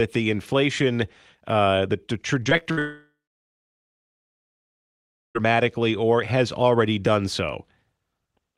that the inflation, uh, the, the trajectory dramatically or has already done so.